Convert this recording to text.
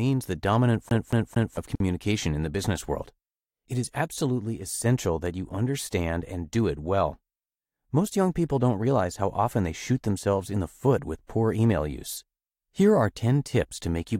remains the dominant of communication in the business world. It is absolutely essential that you understand and do it well. Most young people don't realize how often they shoot themselves in the foot with poor email use. Here are 10 tips to make you